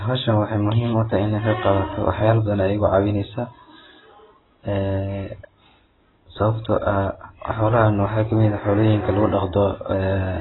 howshan waxay muhiim utahay inan ka qeb qaato waxyaba badan ayay igu caawineysa ee sababto ah xoolahan waxa kamid ah xooloyinka lugu dhaqdo ee